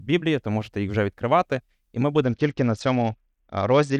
Біблії, то можете їх вже відкривати. І ми будемо тільки на цьому е, розділі